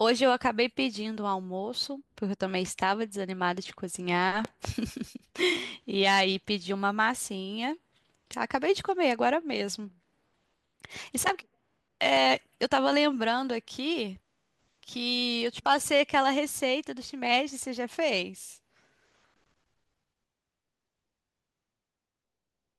Hoje eu acabei pedindo um almoço, porque eu também estava desanimada de cozinhar. E aí pedi uma massinha. Tá, Acabei de comer agora mesmo. E sabe, que- é, eu tava lembrando aqui que eu te passei aquela receita do shimeji, você já fez?